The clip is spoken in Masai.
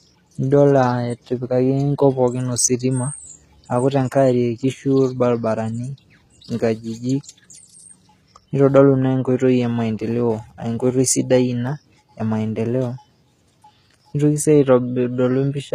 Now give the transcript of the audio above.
nidol etipikaki enkop pookin ositim aaku te nkae enkishu ilbaribarani, inkajijik, neitodolu naa enkoitoi emaendeleo aa enkpotoi sidai ina emaendeleo, neitoki sii aitobirr telo mpisha